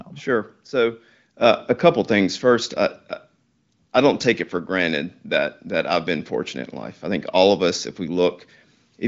Sure. So, uh, a couple things. First, uh, uh, I don't take it for granted that that I've been fortunate in life. I think all of us, if we look,